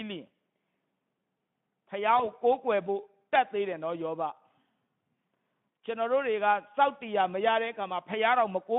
းလျင်ဖျာကိုကိုးကွယ်ဖို့တတ်သေးတယ်နော်ယောဘကျွန်တော်တို့တွေကစောက်တရားမရတဲ့အခါမှာဖျားတော်မကို